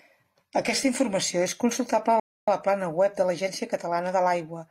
Aquesta informació és consultable a la plana web de l'Agència Catalana de l'Aigua: